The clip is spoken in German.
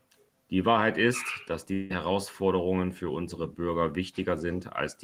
Die Wahrheit ist, dass diese Herausforderungen für unsere Bürger wichtiger sind als die